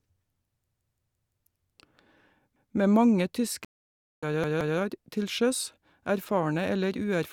Med mange tyske båtførarar til sjøs , erfarne eller